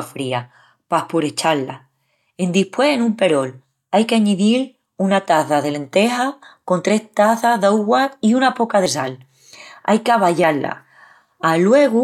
fría pa espurechá-las. Endispués, en un perol, ai que añidil una taça de lentejas con tres taças d' augua i una poca de sal. Ai que aballá-la, aluegu